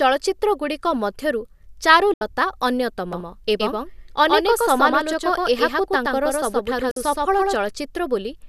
ଚଳଚ୍ଚିତ୍ରଗୁଡ଼ିକ ମଧ୍ୟରୁ 'ଚାରୁଲତା' ଅନ୍ୟତମ ଏବଂ ଅନେକ ସମାଲୋଚକ ଏହାକୁ ତାଙ୍କର ସବୁଠାରୁ ସଫଳ ଚଳଚ୍ଚିତ୍ର ବୋଲି